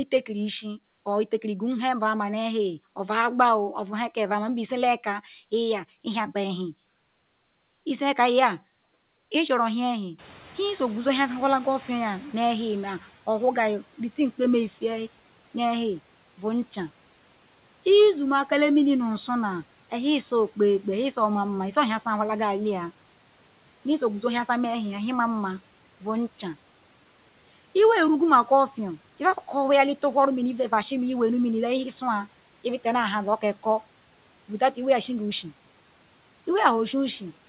itakiri ishi or hen boma nu enyin izen na ya hen kol enhen kpa hen izen ikpalya enhen enhen owhor gal nu enhen phien bu enchan iguzola mini nu sonna oza mama izoguzu ibchan iwoyikpola urin iguzal